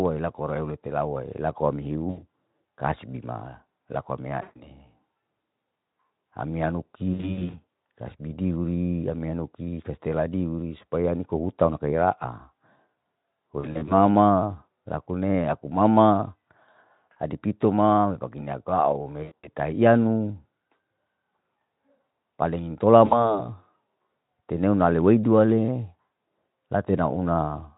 laku ora oe telawai, laku ami hiu kasbi ma laku ami aine, ami anu ki kasbi dihuri ami anu ki kastela dihuri supaya hutan talaai, wele mama, laku ne aku mama adi pito ma bagi inakau lete taiyanu paleng intola itene nale weidu ale latena una.